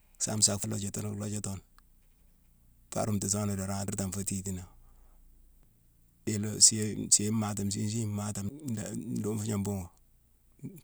saame sa fur lojati lhojatoni. Faa rumtatoni dorong attu bhertan fo titinangh. sélo-si-yoye-nsii mati, nsiisigne maatame nii-nda nduufugnone buugone.